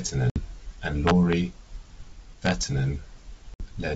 Lehtinen and Lauri Virtanen led